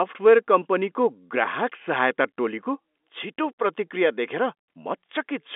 software कम्पनीको ग्राहक सहायता टोलीको छिटो प्रतिक्रिया देखेर म चकित